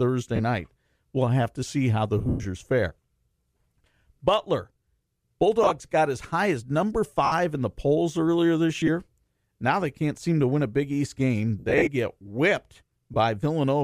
Thursday night. We'll have to see how the Hoosiers fare. Butler, Bulldogs got as high as number five in the polls earlier this year. Now they can't seem to win a Big East game. They get whipped by Villanova,